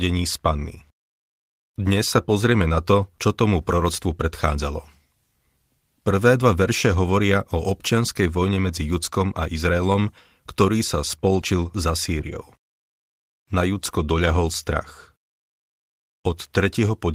z Panny. Dnes sa pozrieme na to, čo tomu proroctvu predchádzalo. Prvé dva verše hovoria o občianskej vojne medzi Judskom a Izraelom, ktorý sa spolčil za Sýriou. Na Judsko doľahol strach. Od 3. po